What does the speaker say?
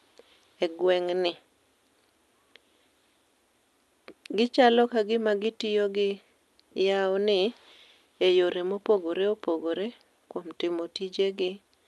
e gweng' ni. Gichalo kagima gitiyo gi yao ni e yore mopogore opogore kuom timo tije gi